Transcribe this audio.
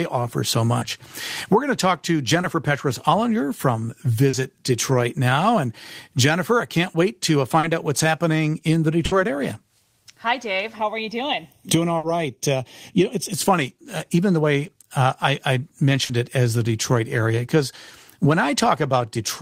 offer so much. We're going to talk to Jennifer Petrus Ollinger from Visit Detroit now. And Jennifer, I can't wait to find out what's happening in the Detroit area. Hi, Dave. How are you doing? Doing all right. Uh, you know, it's, it's funny, uh, even the way uh, I, I mentioned it as the Detroit area, because when I talk about Detroit,